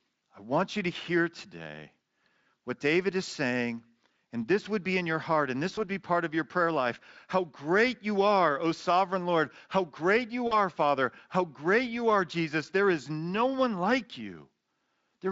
I want you to hear today what David is saying, and this would be in your heart, and this be part of your prayer life. How great you are, O sovereign Lord! How great you are, Father! How great you are, Jesus! There is no one like you. There